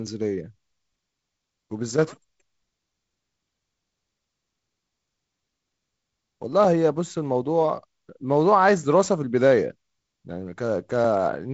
المنزليه وبالذات والله هي بص الموضوع الموضوع عايز دراسه في البدايه يعني ك ك انت